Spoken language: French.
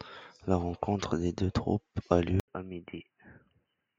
La rencontre des deux troupes a lieu à midi.